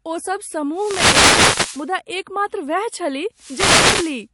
ओसभ समूहमे गेलथि मुदा एकमात्र वैह छलीह जे घुरलीह ।